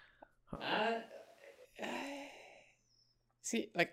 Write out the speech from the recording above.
Uh, see, like